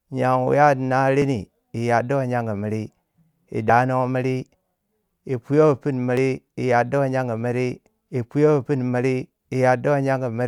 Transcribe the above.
nyen wuyau dina reni, yi yar duwai nyangu miri, yi danuwai miri, yi puyawai pinu miri, yi yarduwai nyangun miri. e piyongo pini miri, yi yi yarduwai nyangun